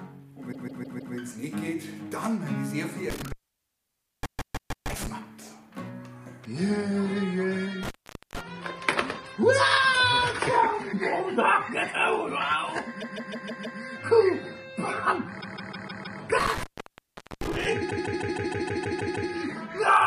es nicht geht, dann, meine sehr verehrten mal. Yeah, yeah.